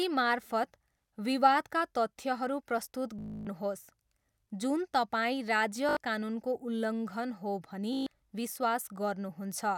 उजुरीमार्फत, विवादका तथ्यहरू प्रस्तुत गर्नुहोस्, जुन तपाईँ राज्य कानुनको उल्लङ्घन हो भनी विश्वास गर्नुहुन्छ।